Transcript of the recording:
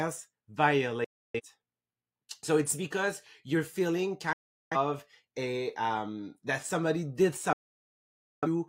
else violate it so it's because you're feeling kind of a um, that somebody did something you